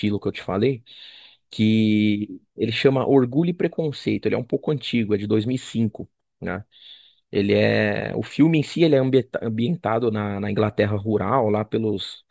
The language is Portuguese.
estilo que eu te falei, que ele chama Orgulho e Preconceito. Ele é um pouco antigo, é de 2005. Ele é, o filme em si ele é ambienta- ambientado na, na Inglaterra rural, lá pelos